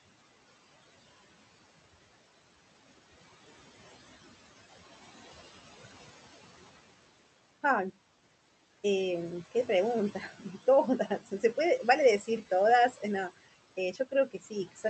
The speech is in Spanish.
Ah, Em, ¿qué pregunta? Todas. ¿Se puede, vale decir todas? Eh, No, eh, yo creo que sí, que son